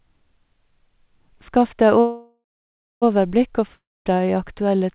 Skaff deg overblikk, og deg i aktuelle